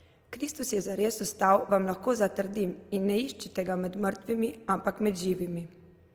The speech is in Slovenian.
Kristus je zares vstal, vam lahko zatrdim in ne iščite ga med mrtvimi, ampak med živimi!